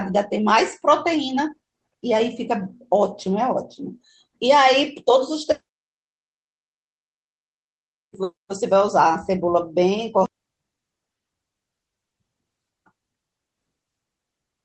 dá ter mais proteína, e aí fica ótimo, é ótimo. E aí, todos os tempos, você vai usar a cebola bem cortada.